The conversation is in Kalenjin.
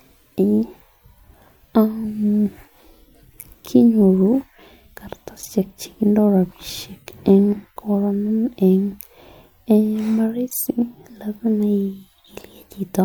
[um]kinyoru kartasisiek chekindo rabisiek en maraisi lazima ilei chito